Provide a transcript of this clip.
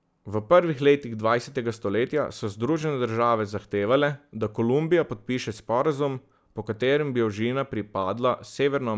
V prvih letih dvajsetega stoletja so Združene države zahtevale, da Kolumbija podpiše sporazum, po katerem bi ožina pripadla